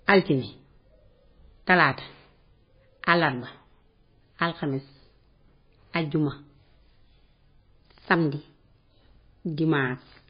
Altine, talaata, allarba, alxames, ajjuma, samdi, dimaas.